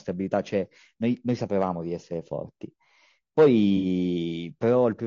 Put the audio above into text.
abilità, cioè noi, noi sapevamo di essere forti. Poi però il primo